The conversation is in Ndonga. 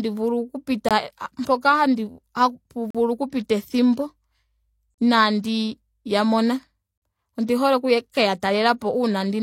vulu oku pita ethimbo inaandi ya mona. ondi hole oku ya talelapo uuna ndina